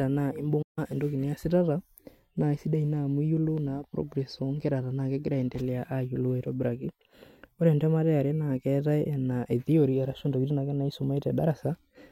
tenaa imbunga entoki niasitata naa kisidai ina amu iyiolou naa progress onkera tenaa kegira ayiolou aitobiraki .Ore entemata eare naa keetae naake theory ashu ntemat naake naisumae tedarasa